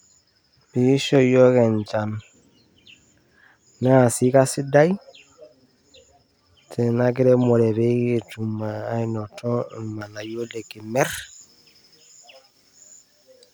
Pee isho iyiok enchan naa sii kisadai ena kiremore pee kitum aanoto ilng`anayio likimirr.